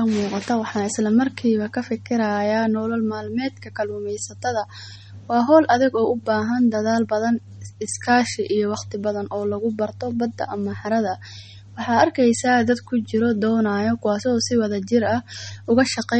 muqata waxa islamarkiba kafikirayaa nolool malmeetka kalumasatadha. Wa hawl adag oo ubahan dadhaal badhan iskashi iyo waqti badan oo luga barto bada ama xaradha. Waxa arkaysa daad kujiro doonayo kuwaso si wadajiraha uga